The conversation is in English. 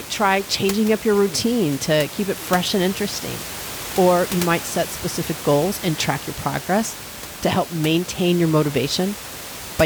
try changing up your routine to keep it fresh and interesting, or you might set specific goals and track your progress to help maintain your motivation. By